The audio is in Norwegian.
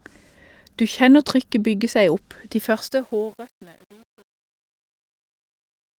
Du kjenner trykket bygge seg opp, de første hårrøttene ryker dypt der nede.